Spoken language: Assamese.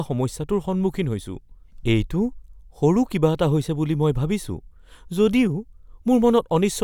সমস্যাটোৰ সন্মুখীন হৈছোঁ। এইটো সৰু কিবা এটা হৈছে বুলি মই ভাবিছোঁ যদিও মোৰ মনত